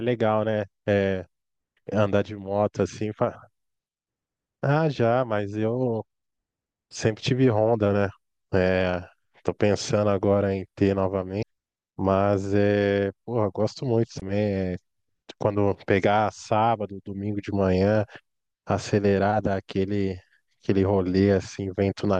legal, né? É, andar de moto assim. fa- Ah, já, mas eu sempre tive Honda, né? É, tô pensando agora em ter novamente. Mas é, porra, gosto muito também. é, quando pegar sábado, domingo de manhã, acelerar, dar aquele, aquele rolê assim, vento na